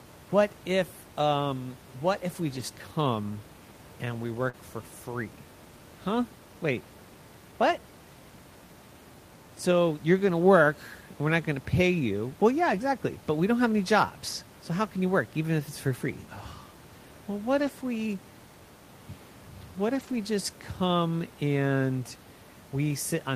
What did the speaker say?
what if um what if we just come and we work for free? Huh? Wait. What? so you're going to work and we're not going to pay you. Well, yeah, exactly. But we don't have any jobs. So how can you work even if it's for free? Oh, well, what if we what if we just come and we sit on